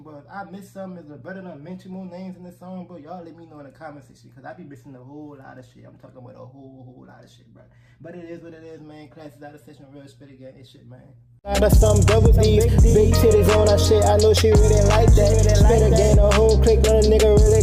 bro. If I miss something, Is the brother not mention more names in the song, bro, y'all let me know in the comment section. Cause I be missing a whole lot of shit. I'm talking about a whole, whole lot of shit, bro. But it is what it is, man. Classes out of session, real spit again. It's shit, man. That's some double D's. Big titties on that shit. I know she really.